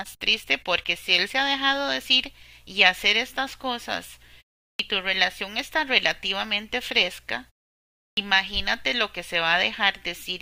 triste porque si él se ha dejado decir y hacer estas cosas y tu relación está relativamente fresca, imagínate lo que se va a dejar decir